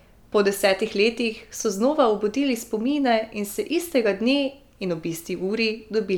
Po desetih letih so znova obudili spomine in se istega dne in ob isti uri dobili